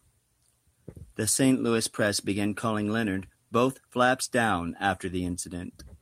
The Saint Louis press began calling Leonard "both flaps down" after the incident.